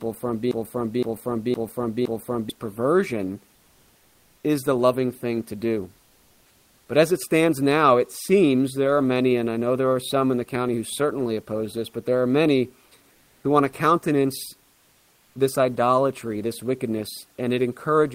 perversion is the loving thing to do. But as it stands now, it seems there are many, and I know there are some in the county who certainly oppose this, but there are many who want to countenance this idolatry, this wickedness, and it encourages